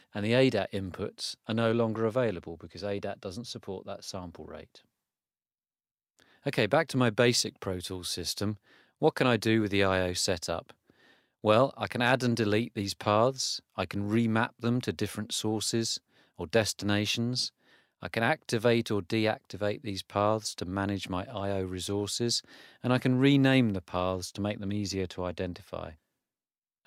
and the ADAT inputs are no longer available because ADAT doesn't support that sample rate. Okay, back to my basic Pro Tools system. What can I do with the I.O. setup? Well, I can add and delete these paths. I can remap them to different sources or destinations. I can activate or deactivate these paths to manage my I.O. resources, and I can rename the paths to make them easier to identify.